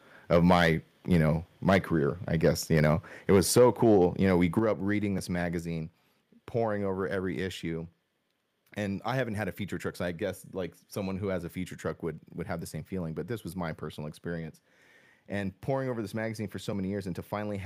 of my you know my career i guess you know it was so cool you know we grew up reading this magazine pouring over every issue. And I haven't had a feature truck, so I guess like someone who has a feature truck would would have the same feeling. But this was my personal experience. And pouring over this magazine for so many years and to finally